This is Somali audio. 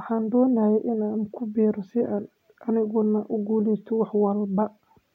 "Waxaan doonayay inaan ku biiro si aan aniguna u guuleysto wax walba."